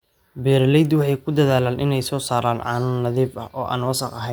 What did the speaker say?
Beeraleydu waxay ku dadaalaan inay soo saaraan caano nadiif ah oo aan wasakh ahayn.